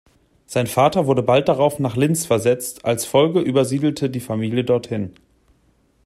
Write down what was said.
Sein Vater wurde bald darauf nach Linz versetzt, als Folge übersiedelte die Familie dorthin.